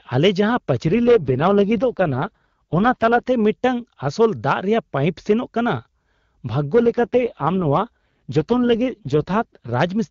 ᱟᱞᱮ ᱡᱟᱦᱟ ᱯᱟᱹᱪᱨᱤ ᱞᱮ ᱵᱮᱱᱟᱣ ᱞᱟᱹᱜᱤᱫᱚᱜ ᱠᱟᱱᱟ ᱚᱱᱟ ᱛᱟᱞᱟᱛᱮ ᱢᱤᱫᱴᱟᱝ ᱟᱥᱚᱞ ᱫᱟᱜ ᱨᱮᱭᱟᱜ ᱯᱟᱭᱤᱯ ᱥᱮᱱᱚᱜ ᱠᱟᱱᱟ ? ᱵᱷᱟᱜᱽᱜᱚ ᱞᱮᱠᱟᱛᱮ, ᱟᱢ ᱱᱚᱶᱟ ᱡᱚᱛᱚᱱ ᱞᱟᱹᱜᱤᱫ ᱡᱚᱛᱷᱟᱛ ᱨᱟᱡᱽᱢᱤᱥᱛᱨᱤ